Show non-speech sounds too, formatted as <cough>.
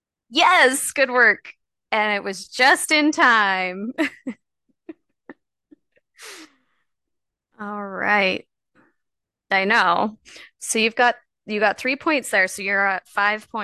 Yes, good work. And it was just in time. <laughs> All right. I know. So you've got you got three points there, so you're at five